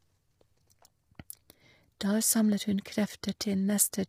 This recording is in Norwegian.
Der samlet hun krefter til neste